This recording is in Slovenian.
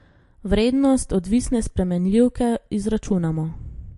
Vrednost odvisne spremenljivke izračunamo.